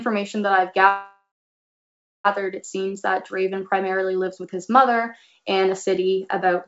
information that I've gathered, it seems that Draven primarily lives with his mother in a city about